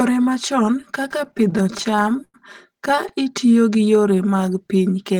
yore machon kaka pidho cham ka itiyo gi yore mag piny